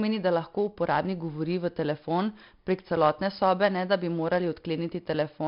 pomeni, da lahko uporabnik govori v telefon prek celotne sobe, ne da bi morali odkleniti telefon